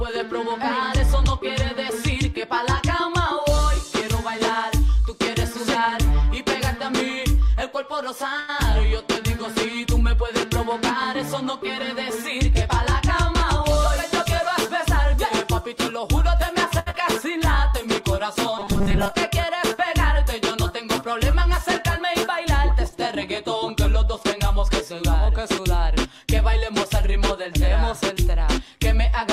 puedes provocar, eso no quiere decir que pa la cama voy. Quiero bailar, tú quieres sudar y pegarte a mí el cuerpo rosado. Yo te digo si sí, tú me puedes provocar, eso no quiere decir